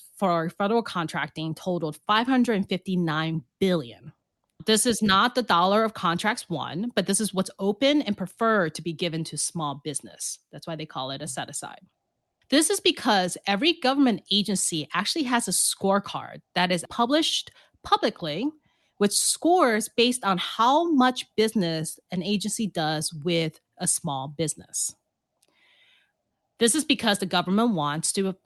for federal contracting totaled 559 billion this is not the dollar of contracts won, but this is what's open and preferred to be given to small business. That's why they call it a set aside. This is because every government agency actually has a scorecard that is published publicly, which scores based on how much business an agency does with a small business. This is because the government wants to